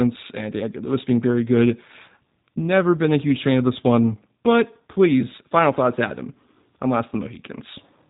elements and Andy Lewis being very good. Never been a huge fan of this one, but please, final thoughts, Adam, on Last of the Mohicans